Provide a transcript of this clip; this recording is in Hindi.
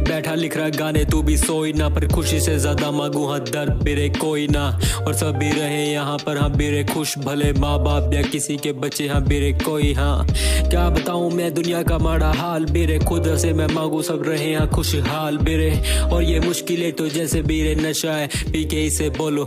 बैठा लिख रहा गाने तू भी सोई ना पर खुशी से ज्यादा मांगू हाँ दर्द बिरे कोई ना और सभी रहे यहाँ पर हाँ बिरे खुश भले माँ बाप या किसी के बच्चे हाँ बिरे कोई हाँ क्या बताऊँ हूँ मैं दुनिया का माड़ा हाल बेरे खुद से मैं मांगू सब रहे हैं खुशहाल बेरे और ये मुश्किलें तो जैसे बेरे नशा है पी के इसे बोलो